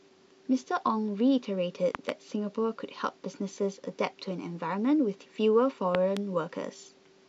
Mister Ong reiterated that Singapore could help businesses adapt to an environment with fewer foreign workers